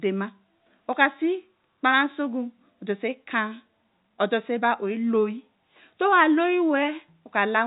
dana, oka si kparan sogun, odorse kéé, odorse ba o loi towa bi weh oka la